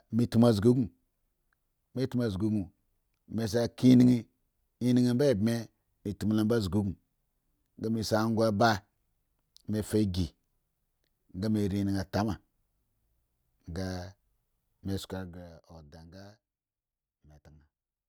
metmu cozga gun me tmu zga gun ming ming mbo lo mbe me tmu lo zga gun mea fagi sku ghre eda nga.